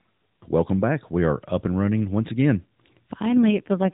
welcome back. We are up and running once again. Finally, it feels like